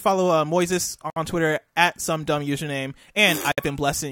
follow uh, Moises on Twitter at some dumb username. And I've been blessing.